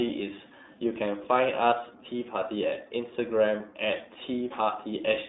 is you can find us tea party at instagram at tea party